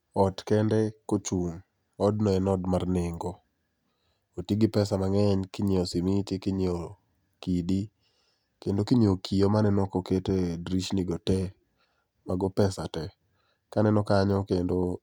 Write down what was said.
ot kende kochung ,odno en od mar nengo. Otigi pesa mangeny kinyiew simiti, kinyiew kidi kendo kinyiew kioo maneno koket e drishni go tee, mago pesa tee. Kaneno kanyo kendo